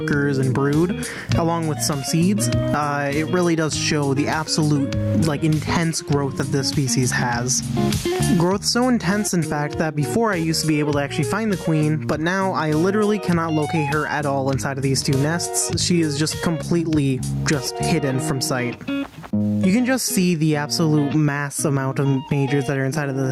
workers, and brood, along with some seeds. Uh, it really does show the absolute, like, intense growth that this species has. Growth so intense, in fact, that before I used to be able to actually find the queen, but now I literally cannot locate her at all inside of these two nests. She is just completely just hidden from sight you can just see the absolute mass amount of majors that are inside of the